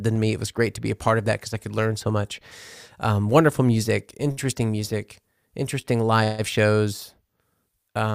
than me. It was great to be a part of that because I could learn so much. Um, wonderful music, interesting music, interesting live shows,